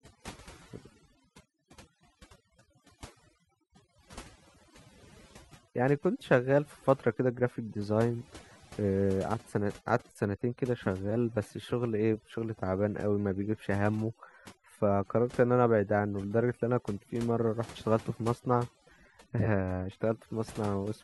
يعني كنت شغال في فترة كده جرافيك ديزاين آه، قعدت سنة قعدت سنتين كده شغال بس الشغل ايه شغل تعبان قوي ما بيجيبش همه فقررت ان انا ابعد عنه لدرجة ان انا كنت في مرة رحت اشتغلت في مصنع اشتغلت في مصنع اسمه